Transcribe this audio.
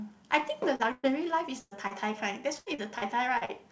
I think the luxury life is the Tai-Tai kind that's why in the Tai-Tai right